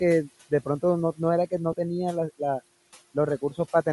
porque de pronto no, no era que no tenía la- la- los recursos para tener